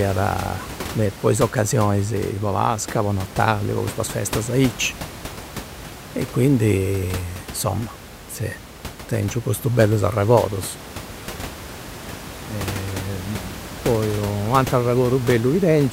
fiat po is ocasionis, po pasca po natali po custas festas aici. E quindi insoma tengiu custus bellus arregordus. poi u' ateru arregordu bellu chi tengiu